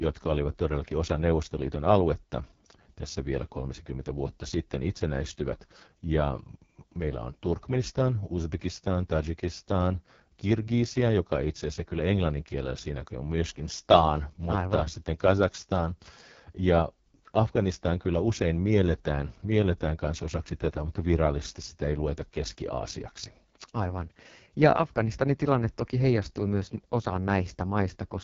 jotka olivat todellakin osa Neuvostoliiton aluetta – tässä vielä 30 vuotta sitten itsenäistyvät. Ja meillä on Turkmenistan, Uzbekistan, Tajikistan, Kirgisia, joka itse asiassa kyllä englannin kielellä siinä on myöskin staan, mutta Aivan. sitten Kazakstan. Ja Afganistan kyllä usein mielletään, mielletään kanssa osaksi tätä, mutta virallisesti sitä ei lueta Keski-Aasiaksi. Aivan. Ja Afganistanin tilanne toki heijastui myös osaan näistä maista,